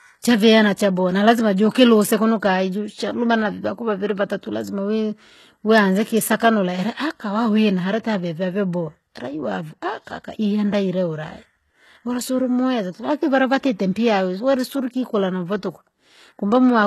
Cha vea na cha bona nalazima juu ukiruse kunukai ju cha lumanavi vakuwa vere vatatu lazima wee wanze kisakanura haka wawena harata vavea boha. Haka iandaire ora walasumweza tu haki varatembeiya wasikikikola na votoku. Kumbakwa